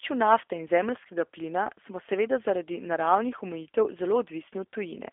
nafte in zemeljskega plina smo seveda zaradi naravnih omejitev zelo odvisni od tujine.